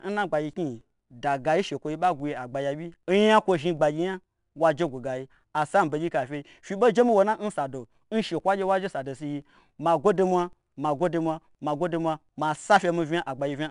n na gbagyi knyi nyi dagayi shekwoyi ɓa gwuyi agbagyi aɓyi onya nkwo zhni agbagyi nya waje gwo gayi asambegyika n fyei fye ɓei jemiwo nai n sado n shekwoa gye waje sadosi n yi magwode n mwa. magwode n mwa. magwode n mwa; masa fya mi vnya agbagyi vnya